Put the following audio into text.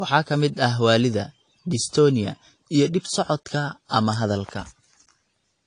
waxaa ka mid ah waallida, dystonia, iyo dhib socodka ama hadalka.